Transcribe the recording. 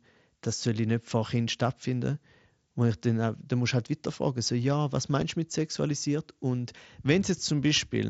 das soll nicht vor Kind stattfinden. Und ich dann, dann musst du halt weiter fragen, so, ja, was meinst du mit sexualisiert? Und wenn es jetzt zum Beispiel,